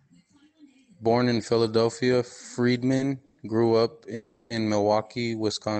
Born in Philadelphia, Freedman grew up in Milwaukee, Wisconsin.